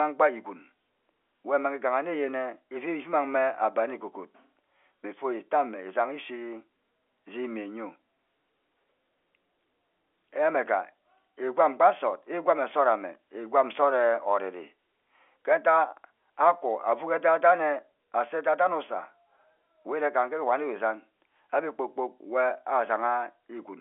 imang gba igune wor imag nne yene imag abani go-goat before utoi amin imag ishi îmeyo. ame ga igwam gba nsort. ígwam nsort ame beh. igwam nsort amme bah mme igwam nsort oriri-ke ntack aku auuck eda-dianne esay. edan-edan usay wor gbane îsan. abbe kpor-kpor wor agaha igun